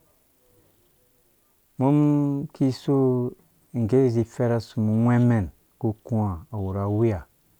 umum iki iso indee izi ifɛɛr asumum ungwɛmɛn uku ukya awura awiya